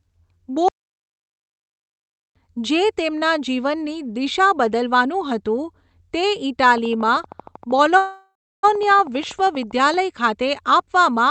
જે તેમના જીવનની દિશા બદલવાનું હતું, તે ઇટાલીમાં બોલોન્યા વિશ્વવિદ્યાલય ખાતે આપવામાં